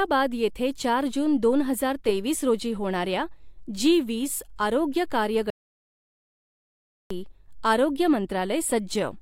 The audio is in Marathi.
येथे चार जून दोन हजार तेवीस रोजी होणाऱ्या जी वीस आरोग्य कार्य आरोग्य मंत्रालय सज्ज